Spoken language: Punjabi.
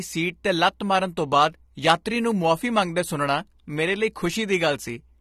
ਸੀਟ 'ਤੇ ਲੱਤ ਮਾਰਨ ਤੋਂ ਬਾਅਦ ਯਾਤਰੀ ਨੂੰ ਮੁਆਫ਼ੀ ਮੰਗਦੇ ਸੁਣਨਾ ਮੇਰੇ ਲਈ ਖ਼ੁਸ਼ੀ ਦੀ ਗੱਲ ਸੀ।